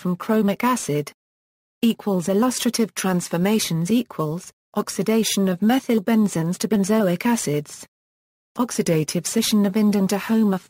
from chromic acid. Equals illustrative transformations equals, oxidation of methylbenzenes to benzoic acids. Oxidative scission of indene to homophthalic